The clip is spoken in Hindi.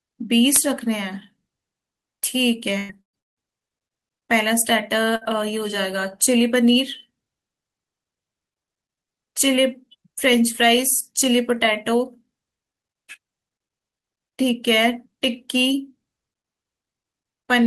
बीस रखने हैं ठीक है पहला स्टार्टर ये हो जाएगा chilli paneer chilli french fries chilli potato ठीक है टिक्की पनीर